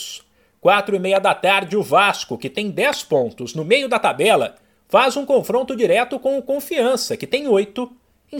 Quatro e meia da tarde, o Vasco, que tem dez pontos no meio da tabela, faz um confronto direto com o Confiança, que tem oito, em